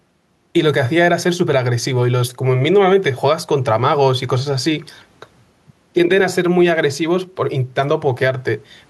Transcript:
Y lo que hacía era ser súper agresivo. Y los, como en mí normalmente juegas contra magos y cosas así, tienden a ser muy agresivos por, intentando pokearte.